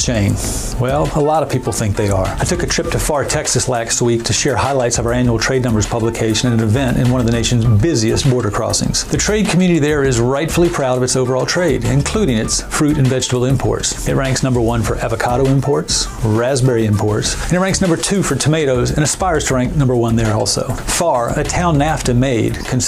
chain? Well, a lot of people think they are. I took a trip to Pharr, Texas last week to share highlights of our annual trade numbers publication at an event in one of the nation's busiest border crossings. The trade community there is rightfully proud of its overall trade, including its fruit and vegetable imports. It ranks number one for avocado imports, raspberry imports, and it ranks number two for tomatoes and aspires to rank number one there also. Pharr, a town NAFTA made, considers